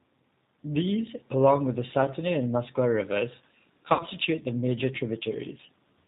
These, along with the Sahtaneh and Muskwa Rivers constitute the major tributaries.